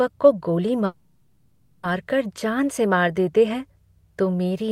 को गोली मार कर जान से मार देते हैं तो मेरी